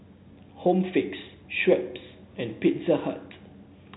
Home Fix Schweppes and Pizza Hut